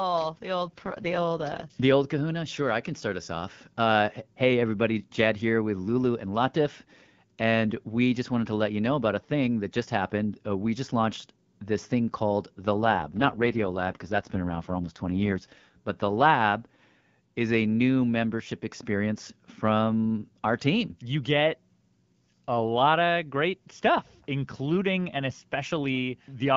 soul. The old. the old. Uh... The old Kahuna. Sure, I can start us off. Uh, hey, everybody, Jad here with Lulu and Latif, and we just wanted to let you know about a thing that just happened. Uh, we just launched this thing called the Lab, not Radio Lab, because that's been around for almost twenty years, but the Lab is a new membership experience from our team. You get a lot of great stuff, including and especially the